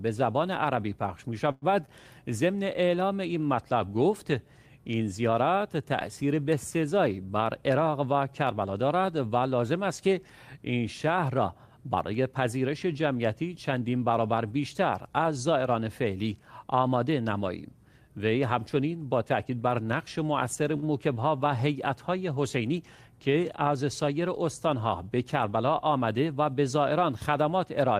به زبان عربی پخش می شود ضمن اعلام این مطلب گفت این زیارت تأثیر سزایی بر عراق و کربلا دارد و لازم است که این شهر را برای پذیرش جمعیتی چندین برابر بیشتر از زائران فعلی آماده نماییم وی همچنین با تاکید بر نقش مؤثر موکبها و هیئت‌های حسینی که از سایر استانها به کربلا آمده و به زائران خدمات ارائه